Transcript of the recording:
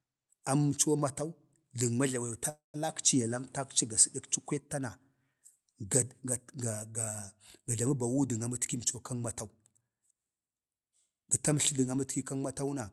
na, aməmco kan matau dən majlawew talkci ya lamtakci ga sədəkci kwetta na ga ga ga ga jləmə bawu dən amətkim coo kən matau. gə tamtla dən amtki kan, matau na,